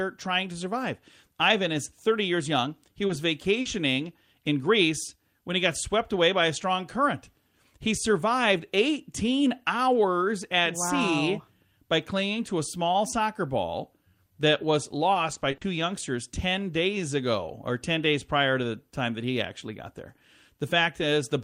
there trying to survive. Ivan is 30 years young. He was vacationing in Greece when he got swept away by a strong current. He survived 18 hours at wow. sea by clinging to a small soccer ball that was lost by two youngsters 10 days ago or 10 days prior to the time that he actually got there. The fact is, the